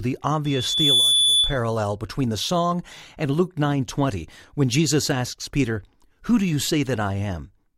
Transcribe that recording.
the obvious theological parallel between the song and Luke 9:20 when Jesus asks Peter, "Who do you say that I am?"